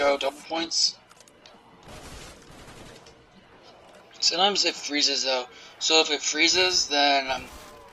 go, double points. Sometimes it freezes though. So if it freezes, then, um,